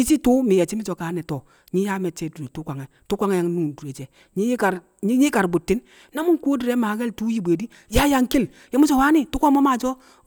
Di̱shi̱ tu̱u̱ mi̱ ye̱shi̱ mi̱ so̱ to̱, nyi̱ yaa me̱cce̱ adure tu̱u̱ kwange̱, tu̱u̱ kwange̱ yang a nu̱ng dure she̱. Nyi̱ yi̱kar nyi̱ yi̱kar bu̱tti̱n, na mu̱ nkuwo di̱re̱ maake̱l tu̱u̱ nyi bu di, yaa yaa nkel ye̱ mu̱ so̱ wane, nke̱e̱bi̱ tu̱ko̱ mu̱ maashi̱ o̱,